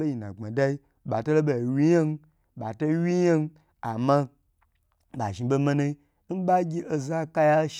beye nagbmadayi batolo bawiyan bato wiyan ama ba zhi bo manayi, nba gye ozo kaya